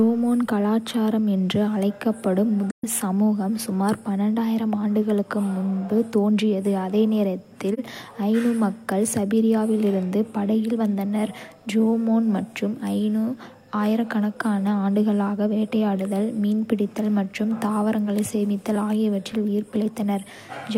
ஜோமோன் கலாச்சாரம் என்று அழைக்கப்படும் முதல் சமூகம் சுமார் ஆண்டுகளுக்கு முன்பு தோன்றியது. அதே நேரத்தில், ஐனு மக்கள் சைபீரியாவிலிருந்து படகில் வந்தனர். ஜோமோன் மற்றும் ஐனு ஆயிரக்கணக்கான ஆண்டுகளாக வேட்டையாடுதல், மீன்பிடித்தல் மற்றும் தாவரங்களை சேகரித்தல் ஆகியவற்றில் உயிர் பிழைத்தனர்.